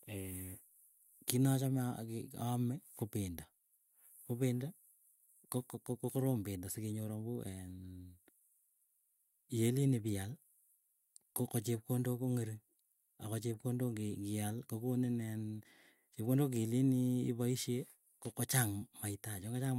kii nachame aame ko pendo ko pendo, ko ko kokorom pendo sikenyor amuu iin yeelen, ipial ko kochepkondok kong'ering, akochepkondok ngial kokonin en chepkondok ngilen ipoisyee kochang maitaji. Ko ngochang